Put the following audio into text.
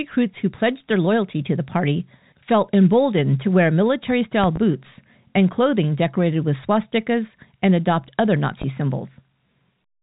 recruits who pledged their loyalty to the party felt emboldened to wear military style boots and clothing decorated with swastikas and adopt other Nazi symbols.